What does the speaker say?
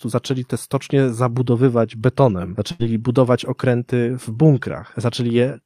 zaczęli te stocznie zabudowywać betonem, zaczęli budować okręty w bunkrach, zaczęli je